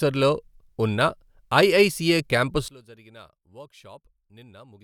ఉన్నఐఐసిఏ క్యాంపస్లో జరిగిన వర్క్షాప్ నిన్న